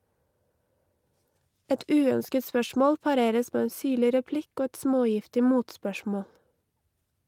Et uønsket spørsmål pareres med en syrlig replikk og et smågiftig motspørsmål.